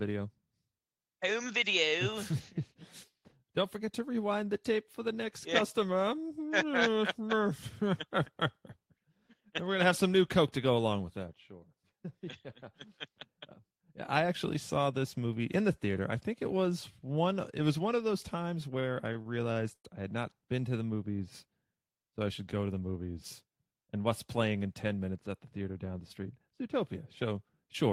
video. Home video. Don't forget to rewind the tape for the next yeah. customer. and we're gonna have some new Coke to go along with that, sure. yeah. uh, I actually saw this movie in the theater. I think it was one it was one of those times where I realized I had not been to the movies, so I should go to the movies. And what's playing in 10 minutes at the theater down the street? Zootopia. So sure,